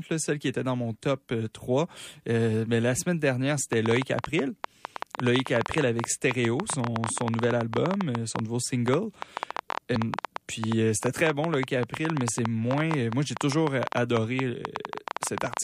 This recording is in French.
celle qui était dans mon top 3. mais la semaine dernière, c'était Loïc April. Loïc April avec Stéréo, son, nouvel album, euh, son nouveau single. Euh, puis euh, c'était très bon, Loïc April, mais c'est moins. moi, j'ai toujours adoré cet